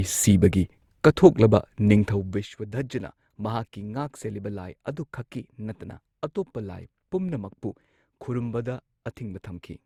ꯁꯤꯚꯒꯤ ꯀꯠꯊꯣꯛꯂꯕ ꯅꯤꯡꯊꯧ ꯕ꯭ꯔꯤꯁꯥꯙ꯭ꯋꯖꯥꯅ, ꯃꯍꯥꯛꯀꯤ ꯉꯥꯛꯁꯦꯜꯂꯤꯕ ꯂꯥꯏ ꯑꯗꯨꯈꯛꯀꯤ ꯅꯠꯇꯅ ꯑꯇꯣꯞꯄ ꯂꯥꯏ ꯄꯨꯝꯅꯃꯛꯄꯨ ꯈꯨꯔꯨꯝꯕꯗ ꯑꯊꯤꯡꯕ ꯊꯝꯈꯤ꯫